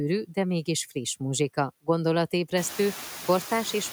de mégis friss muzsika, gondolatébresztő, Kortás és